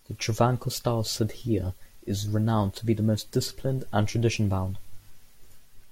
The Travancore-style sadhya is renowned to be the most disciplined and tradition-bound.